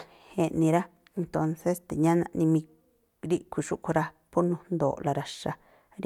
eꞌni rá, entónsé e̱ste̱ yáá naꞌni miꞌ ríꞌkhui̱ xúꞌkhui̱ rá, phú nujndo̱o̱ꞌla ra̱xa̱ rí